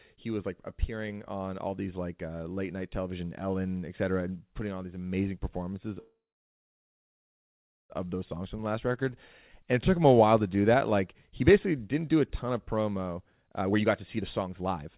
he was like appearing on all these like uh, late night television, Ellen, etc., and putting on these amazing performances of those songs from the last record. And it took him a while to do that. Like he basically didn't do a ton of promo uh, where you got to see the songs live